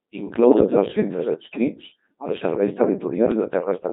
inclou tots els centres adscrits als Serveis Territorials de Terres de